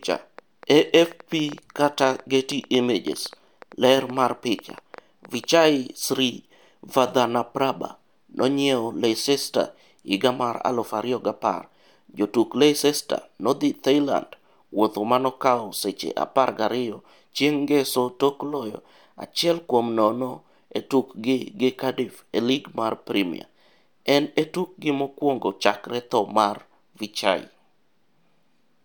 picha, AFP/Getty Images Ler mar picha, Vichai Srivaddhanaprabha nonyiew Leicester higa mar 2010 Jotuk Leicester no dhi Thailand wuotho manokawo seche 12 chieng' ngeso tok loyo 1-0 e tukgi gi Cardiff e lig mar Premier, en e tukgi mokwongo chakre thoo mar Vichai.